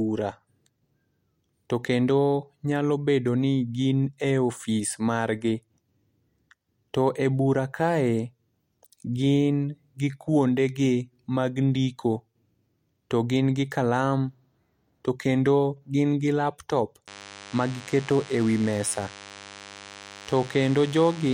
bura. To kendo nyalo bedo ni gin e office margi. To e bura kae, gin gi kwonde gi mag ndiko, to gin gi kalam, to kendo gin gi laptop ma giketo e wi mesa. To kendo jogi,